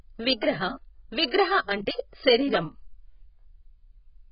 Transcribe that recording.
విగ్రహ, విగ్రహ అంటే శరీరం.